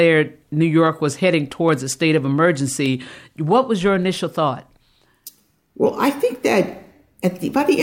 New York was heading towards a state of emergency, what was your initial thought? Well, I think that at the, by the